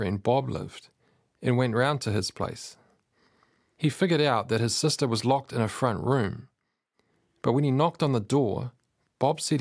Bob lived and went round to his place. He figured out that his sister was locked in a front room, but when he knocked on the door, Bob said